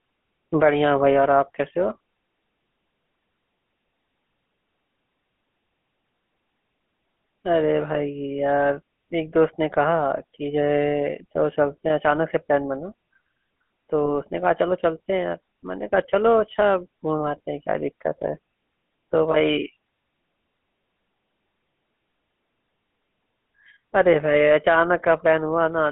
बढ़िया हूँ भाई और आप कैसे हो अरे भाई यार एक दोस्त ने कहा कि जो है चलो चलते हैं अचानक से प्लान बना तो उसने कहा चलो चलते हैं यार मैंने कहा चलो अच्छा घूम आते हैं क्या दिक्कत है तो भाई अरे भाई अचानक का प्लान हुआ ना